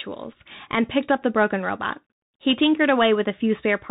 rituals, and picked up the broken robot. He tinkered away with a few spare parts